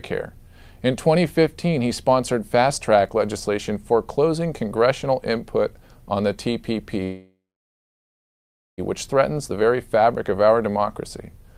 Medicare. In 2015, he sponsored fast track legislation foreclosing congressional input on the TPP, which threatens the very fabric of our democracy.